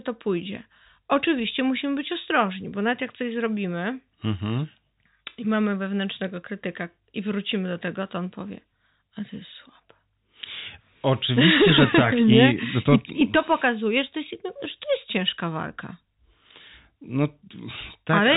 to pójdzie. Oczywiście musimy być ostrożni, bo nawet jak coś zrobimy mhm. i mamy wewnętrznego krytyka i wrócimy do tego, to on powie, a to jest słabe. Oczywiście, że tak. I no to... I, I to pokazuje, że to jest, że to jest ciężka walka. No, tak, ale,